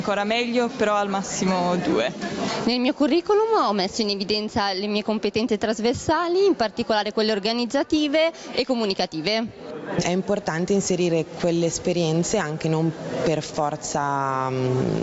ancora meglio, però al massimo due. Nel mio curriculum ho messo in evidenza le mie competenze trasversali, in particolare quelle organizzative e comunicative. È importante inserire quelle esperienze anche non per forza mm,